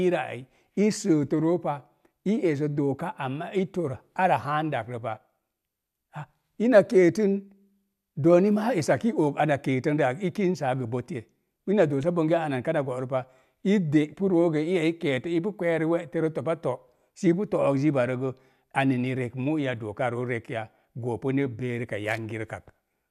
rə ai, i sətə roopa, i esə dooka, amaa i tor ara rəpa ha, ina keetən, dooni maa isak i og ana keetən ri'ak i kinsaa gə. Ina doosa bonge anan kana go'rəpa, i de'pu roo gə iya keetə ipu kweerək we'te rə topato’ sii pu to'ok ziiba rə gə, aneni rek mu ya, dookaa rooz rek ya goopu ni beerəka yangirə kak.